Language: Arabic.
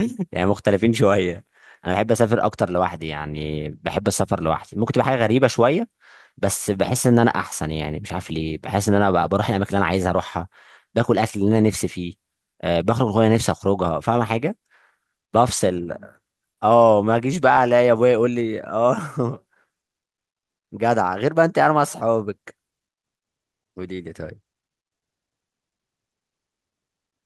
يعني مختلفين شويه انا بحب اسافر اكتر لوحدي يعني بحب السفر لوحدي ممكن تبقى حاجه غريبه شويه بس بحس ان انا احسن يعني مش عارف ليه بحس ان انا بقى بروح الاماكن اللي انا عايز اروحها باكل اكل اللي انا نفسي فيه أه بخرج وانا نفسي اخرجها فاهم حاجه بفصل اه ما اجيش بقى الاقي ابويا يقول لي اه جدع غير بقى انت قاعد مع اصحابك قولي لي طيب